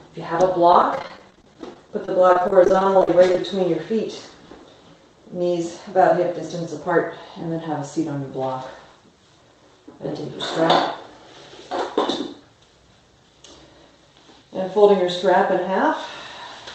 you have a block, put the block horizontally right between your feet, knees about hip distance apart, and then have a seat on your block. And take your strap. And folding your strap in half,